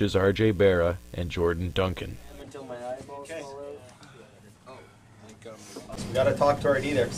RJ Barra and Jordan Duncan. so we got to talk to our D there because